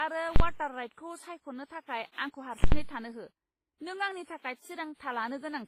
आरो वाटार राइडखौ सायख'नो थाखाय आंखौ हारसिङै थानो हो, नों आंनि थाखाय थिरांथा लानो गोनांथि